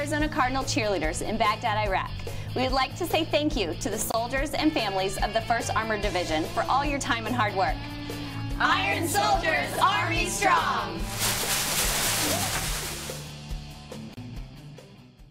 Arizona Cardinal cheerleaders in Baghdad, Iraq. We would like to say thank you to the soldiers and families of the 1st Armored Division for all your time and hard work. Iron Soldiers